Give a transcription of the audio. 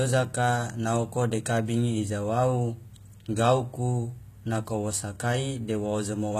ijojojaka naoko de kabingi i jau- wau gauku nako wo sakai de wo ojomo